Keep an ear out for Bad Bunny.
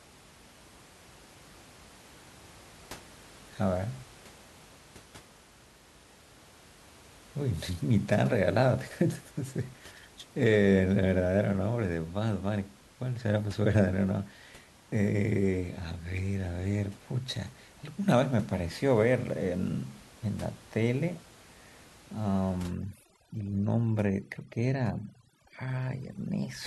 a ver, uy, ni, ni tan regalado, Entonces, eh, el verdadero nombre de Bad Bunny, ¿cuál será pues, su verdadero nombre? Eh, a ver, a ver, pucha, alguna vez me pareció ver en, en la tele am, el nombre, creo que era, ay,